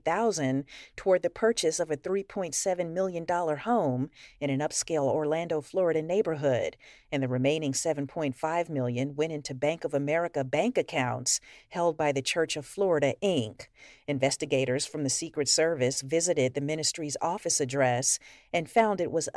toward the purchase of a 3.7 million dollar home in an upscale Orlando, Florida neighborhood, and the remaining 7.5 million went into Bank of America bank accounts held by the Church of Florida Inc. Investigators from the Secret Service visited the ministry's office address and found it was